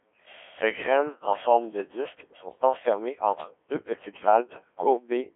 Ces graines en forme de disques sont enfermées entre deux petites valves courbées